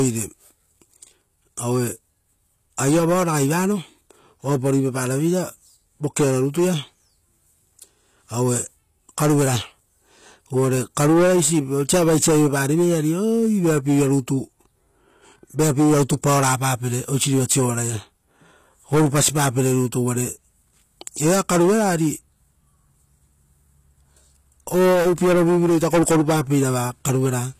Oire auee aioa vao ragai varo. Oapa ruipaparaveira vokiara rutuia aue karuvera. Uvare karuveraisi vosa vaisi aiopariveira ooii vearopie vira rutu vearopie vira rutu paora papere, oisiriva siovaraia gurupasipare rutu uvare, evaa karuvera ari. Oupiarovu reita korukorupapeira vaa karuveraa